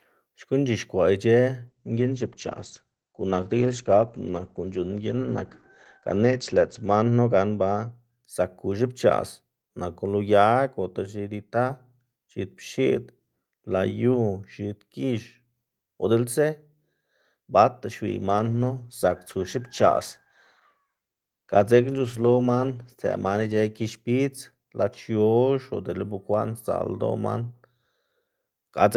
Xkuꞌn c̲h̲ixkwaꞌ ic̲h̲ë mginn xipchaꞌs, guꞌn nak degilxkabná nak guꞌn c̲h̲uꞌnn mginn nak ganeꞌc̲h̲ xlëꞌts man knu gan ba zak ku xipchaꞌs, nako lo yag ota x̱id ita, x̱id pxiꞌd, lay yu, x̱id gix o diꞌltsa bata xwiy man knu zak tsu xipchaꞌs. ga dzekna c̲h̲uslo man stseꞌ man ic̲h̲ë gix bidz lac̲h̲ yox o dele bekwaꞌn sdza'l ldo' man, ga